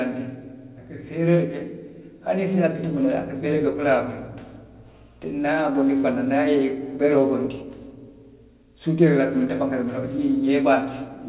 laandi a ka feeree le ke, hani i si naa a biti munne la, a ka feere le fo a ye a bondi teyi niŋ a ye a bondi fanaŋ niŋ a ye kubeeroo bondi, suutio ka lafi miŋ na nte faŋo ka lafi miŋ na, ñiŋ ñee baalu,